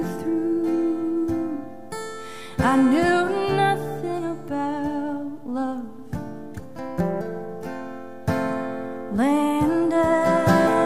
through. I knew nothing about love. Landon.